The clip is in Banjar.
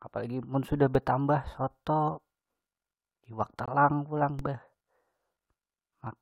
apalagi mun sudah betambah soto iwak telang pulang beh